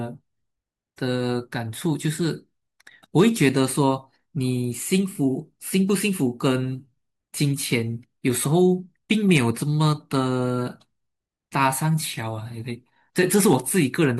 的感触，就是我会觉得说，你幸福幸不幸福跟金钱有时候并没有这么的搭上桥啊，对不对？这这是我自己个人的